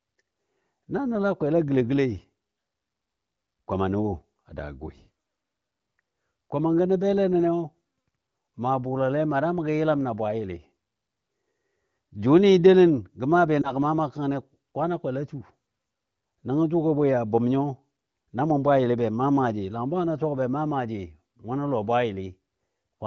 Na nəla kwela gəlo gəloi komənɔ wo a daagɔ woi. Koman gəno belle nəniyo maa bʊlalile mana gə yəlam na bwayili, jʊni delən gə maa bɨ gə maa maa kəngkəni kwaanɔ a kwel a su. Nəngɔ jʊgɔ a bwɨ a bʊm nyo na mʊ bwayili be maa maaji, langən bwanga suwagɔ be maa maaji mʊnə lɔ bwayili,